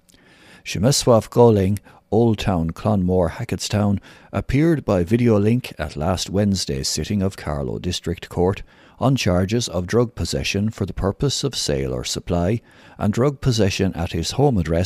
Shemeswaf Goling, Old Town Clonmore, Hackettstown, appeared by video link at last Wednesday's sitting of Carlow District Court on charges of drug possession for the purpose of sale or supply and drug possession at his home address